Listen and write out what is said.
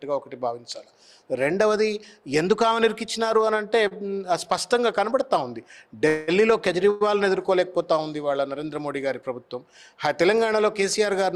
ఒకటి భావించాలి రెండవది ఎందుకు ఆమెను ఇరికిచ్చినారు అని అంటే స్పష్టంగా కనబడతా ఉంది ఢిల్లీలో కేజ్రీవాల్ని ఎదుర్కోలేకపోతా ఉంది వాళ్ళ నరేంద్ర మోడీ గారి ప్రభుత్వం తెలంగాణలో కేసీఆర్ గారిని